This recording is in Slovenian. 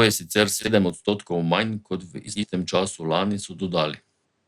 je sicer sedem odstotkov manj kot v istem času lani, so dodali.